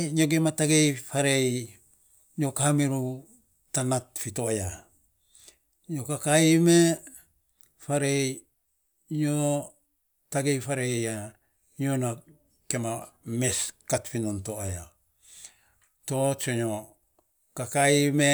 tagei farei, to tsonyo kakaii me